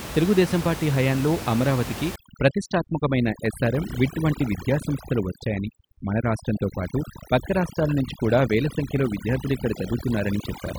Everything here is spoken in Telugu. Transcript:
తెలుగుదేశం పార్టీ హయాంలో అమరావతికి ప్రతిష్టాత్మకమైన ఎస్ఆర్ఎం విట్ వంటి విద్యాసంస్థలు వచ్చాయని మన రాష్ట్రంతో పాటు పక్క రాష్ట్రాల నుంచి కూడా వేల సంఖ్యలో విద్యార్థులు ఇక్కడ చదువుతున్నారని చెప్పారు